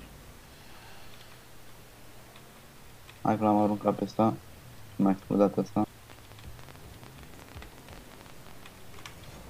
Hai că l-am aruncat pe asta. Mai explodat asta.